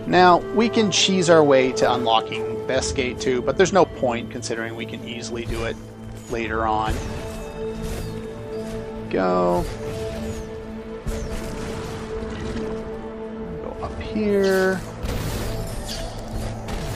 Now, we can cheese our way to unlocking Best Gate 2, but there's no point considering we can easily do it later on. Go. Go up here.